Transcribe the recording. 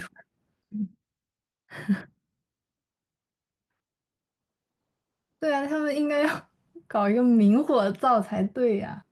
出来。对啊，他们应该要 搞一个明火灶才对呀、